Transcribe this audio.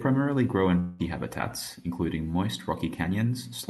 primarily grow in habitats, including moist rocky canyons,